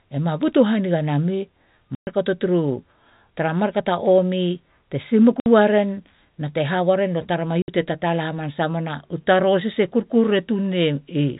e ma butu haniga namei. mar kato omi te simuku waren na te. waren lue tarem a youth e tatala hamanasa mena tarosis kurkurere tuni